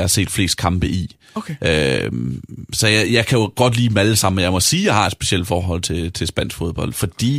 har set flest kampe i. Okay. Øh, så jeg, jeg kan jo godt lide dem alle sammen, men jeg må sige, at jeg har et specielt forhold til, til spansk fodbold, fordi